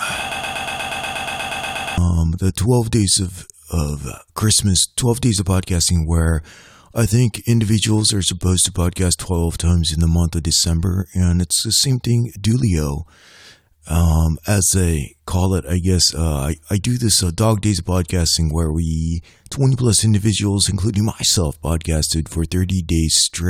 I um the twelve days of of Christmas, twelve days of podcasting, where I think individuals are supposed to podcast twelve times in the month of December, and it's the same thing, Dulio. Um, as they call it, I guess uh, I I do this uh, dog days of podcasting where we twenty plus individuals, including myself, podcasted for thirty days straight